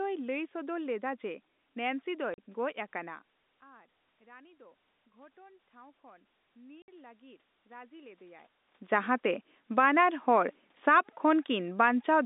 ᱫᱚᱭ ᱞᱟᱹᱭ ᱥᱚᱫᱚᱨ ᱞᱮᱫᱟ ᱡᱮ ᱱᱮᱱᱥᱤ ᱫᱚᱭ ᱜᱚᱡᱽ ᱟᱠᱟᱱᱟ, ᱟᱨ ᱨᱟᱱᱤ ᱫᱚ ᱜᱷᱚᱴᱚᱱ ᱴᱷᱟᱣ ᱠᱷᱚᱱ ᱧᱤᱨ ᱞᱟᱹᱜᱤᱫ ᱨᱟᱹᱡᱤ ᱞᱮᱫᱮᱭᱟᱭ ᱡᱟᱸᱦᱟᱛᱮ ᱵᱟᱱᱟᱨ ᱦᱚᱲ ᱥᱟᱵ ᱠᱷᱚᱱ ᱠᱤᱱ ᱵᱟᱧᱪᱟᱣ